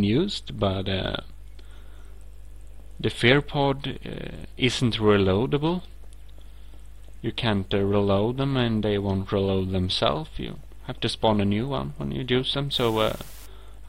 used, but uh, the FEAR pod uh, isn't reloadable. You can't uh, reload them and they won't reload themselves. You have to spawn a new one when you use them, so uh,